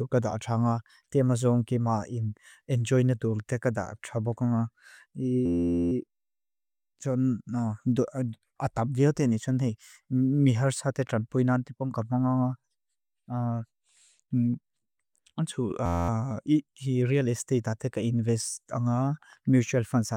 kada átá ángá. Té maa tsu áng ké maa enjoying átú lute kada átá átá bóká ángá. Tsun átá bíote ní tsun hei. Mí har sáté tranpúinan típum kapá ángá. Án tsu real estate áté ka invest ángá. Mutual funds